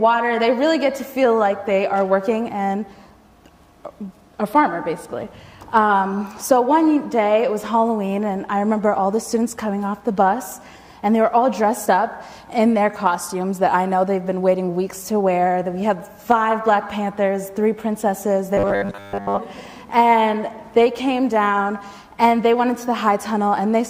water, they really get to feel like they are working and a farmer, basically. Um, so one day, it was Halloween, and I remember all the students coming off the bus, and they were all dressed up in their costumes that I know they've been waiting weeks to wear. That we had five Black Panthers, three princesses. They were incredible, and they came down. And they went into the high tunnel and they